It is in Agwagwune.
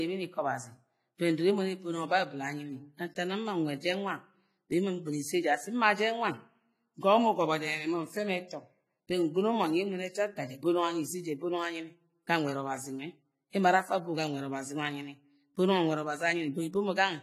ibim iko ạbazi bẹng ndoro emo ne bo nongho bibhe anyi ntak nam m-ma nued je nwa asi m-ma jẹ nwa ngo̱bo mo ugobo denene moni mfemo eta beng ngɨ̃no nyi emo nyi emo n-ne chapter bonungo anyi ise de bonungo anyi ga nwed ọbazi nwe emo ane afa abo ga nwed obazi anyi, beng ibomo gang